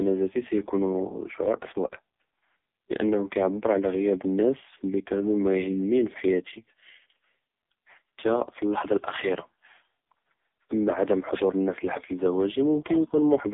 סעיקון שעור אסוא, לאנו כיעבר עלא ע׳יאב א־נאס לי כאנו מהמינין פי חיאתי, חתה פי אללחצה אלאכירה, אמא עדם חדור א־נאס לחפל זוואגי מומכן יכון מחבט